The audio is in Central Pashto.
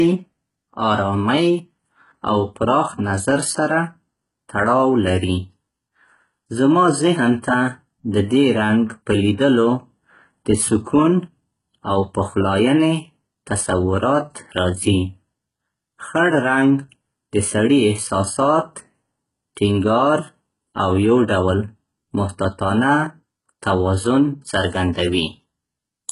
ارامۍ او پراخ نظر سره تړاو لري. زما ذهن ته د دې رنګ په ليدلو د سکون او پخلاینې تصورات راځي. خړ رنګ د سړي احساسات، ټینګار او یو ډول محتاطانه توازن څرګندوي.